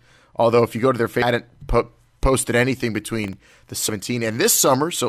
Although, if you go to their Facebook hadn't put, posted anything between the summer 2017 and this summer, so